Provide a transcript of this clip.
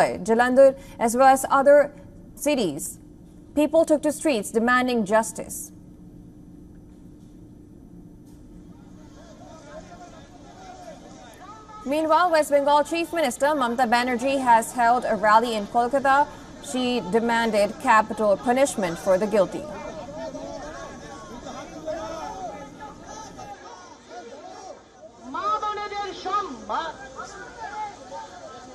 Jalandhar, as well as other cities. People took to streets demanding justice. Meanwhile, West Bengal Chief Minister Mamta Banerjee has held a rally in Kolkata. She demanded capital punishment for the guilty.